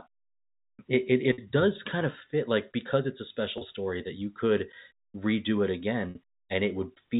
It, it, it does kind of fit, like, because it's a special story that you could redo it again and it would